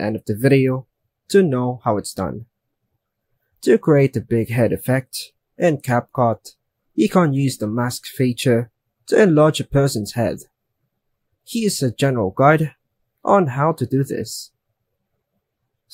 end of the video to know how it's done. To create the Big Head effect in CapCut, you can use the mask feature to enlarge a person's head. Here's a general guide on how to do this. So